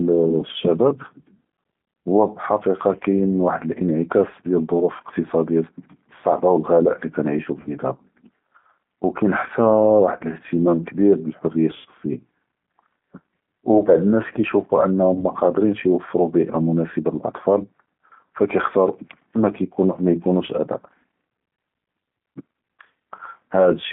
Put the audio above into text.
אלשעב, הוא פאלחקיקה כאין וחד אלאנעקאס דיאל אלצ’ורוף אלאיקט’סאדיה אלסע’בה ו אלגל’אלו אללי כנעישו פיה דאבא, ו כאין חתה וחד אלאיחת’מאם כביר ב אלחריה אלשחסיה, ו בעד אלנאס כיישופו אננהום מא קאדרינש יוופרוו ביאה מנאסבה לאלתפאל, פ כיכ’תרו מא יקונו, מא ייקונוש אבאא, האדאשי